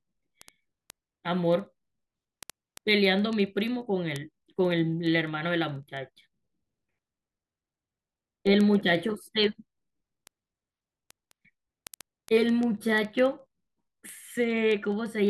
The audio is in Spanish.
Amor, peleando mi primo con el, con el el hermano de la muchacha. El muchacho se, el muchacho se, ¿cómo se